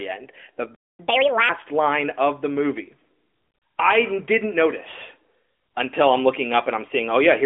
end, the very last line of the movie. I didn't notice until I'm looking up and I'm seeing, oh yeah,